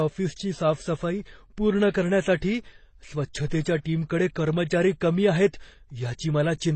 ऑफिसची साफसफाई पूर्ण करण्यासाठी स्वच्छतेच्या टीमकडे कर्मचारी कमी आहेत याची मला